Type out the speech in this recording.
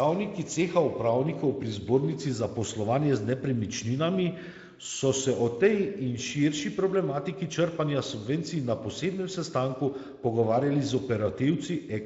Predstavniki ceha upravnikov pri Zbornici za poslovanje z nepremičninami so se o tej in širši problematiki črpanja subvencij na posebnem sestanku pogovarjali z operativci